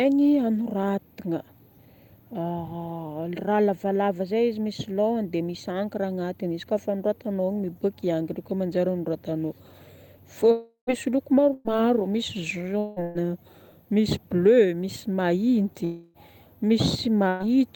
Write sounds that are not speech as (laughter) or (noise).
zaigny agnoratagna. (hesitation) Raha lavalava zay izy, misy lôhany dia misy encre agnatiny. Izy koa fa agnoratagnao miboaky encre ko manjary agnoratagnao. Fô misy loko maromaro. Misy jaune, misy bleu, misy mahintiny, misy mahitso,